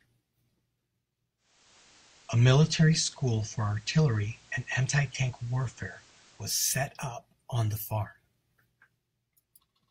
A military school for artillery and anti-tank warfare was set up on the farm.